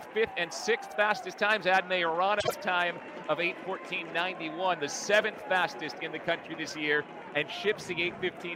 fifth, and sixth fastest times. Add Mayorano's time of 8.14.91, the seventh fastest in the country this year. And Shipsey